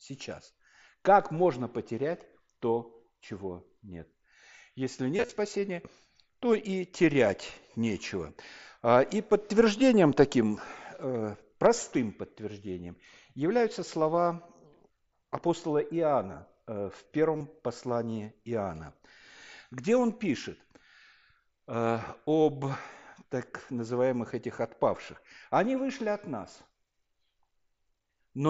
сейчас. Как можно потерять то, чего нет? Если нет спасения, то и терять нечего. А, и подтверждением таким, э, простым подтверждением, являются слова апостола Иоанна э, в первом послании Иоанна, где он пишет э, об так называемых этих отпавших. Они вышли от нас, но